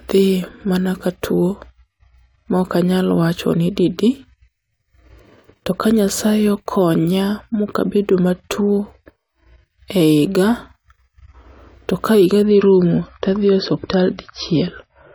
adhi mana katuo mokanyal wacho ni di di. To ka Nyasaye okonya mokabedo matuo e higa, to ka higa dhi rumo to adhi osuptal dichiel,